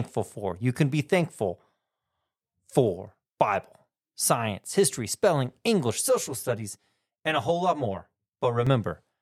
for. You can be thankful for Bible, science, history, spelling, English, social studies, and a whole lot more. But remember,